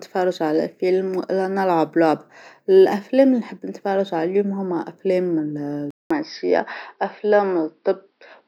نتفرج على فيلم ولا نلعب لعبة، الأفلام لي نحب نتفرج عليهم هوما أفلام الرومانسية أفلام الطب